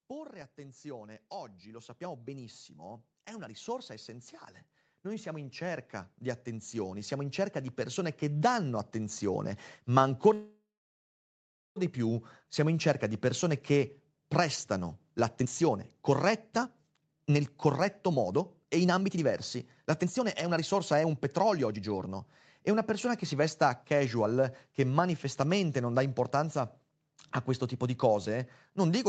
Porre attenzione oggi, lo sappiamo benissimo, è una risorsa essenziale. Noi siamo in cerca di attenzioni, siamo in cerca di persone che danno attenzione, ma ancora di più siamo in cerca di persone che prestano l'attenzione corretta nel corretto modo e in ambiti diversi. L'attenzione è una risorsa, è un petrolio oggigiorno. E una persona che si vesta casual, che manifestamente non dà importanza a questo tipo di cose, non dico